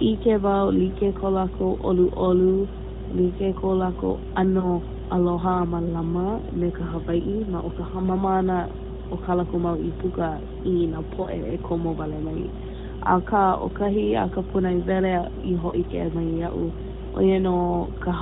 ʻike wau like ko lākou ʻoluʻolu, like ko lākou ʻano aloha mālama me ka Hawaiʻi maʻo ka hāmama nā o ka lākou mau i puka i nā poʻe e komo wale nai, akā ʻokahiʻia ka puna e wele a ʻihōʻike mai iaʻu, oia nō ka